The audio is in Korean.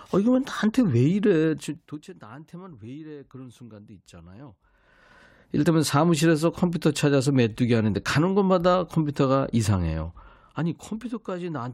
어, 이거 나한테 왜 이래? 도대체 나한테만 왜 이래? 그런 순간도 있잖아요. 이를테면 사무실에서 컴퓨터 찾아서 메뚜기 하는데 가는 곳마다 컴퓨터가 이상해요. 아니 컴퓨터까지 나한테